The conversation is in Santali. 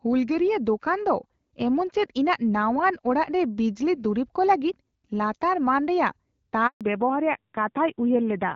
ᱦᱩᱞᱜᱟᱹᱨᱤᱭᱟ ᱫᱳᱠᱟᱱ ᱫᱚ ᱮᱢᱚᱱᱪᱮᱫ ᱤᱧᱟᱹᱜ ᱱᱟᱣᱟᱱ ᱚᱲᱟᱜ ᱨᱮ ᱵᱤᱡᱽᱞᱤ ᱫᱩᱨᱤᱵ ᱠᱚ ᱞᱟᱹᱜᱤᱫ ᱞᱟᱛᱟᱨ ᱢᱟᱹᱱ ᱨᱮᱭᱟᱜ ᱛᱟᱨ ᱵᱮᱣᱦᱟᱨ ᱨᱮᱭᱟᱜ ᱠᱟᱛᱷᱟᱭ ᱩᱭᱦᱟᱹᱨ ᱞᱮᱫᱟ